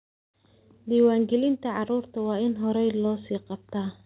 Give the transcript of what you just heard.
Diiwaangelinta carruurta waa in horay loo sii qabtaa.